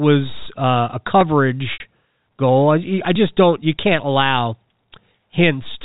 was uh, a coverage goal. I, I, just don't, you can't allow Hintz to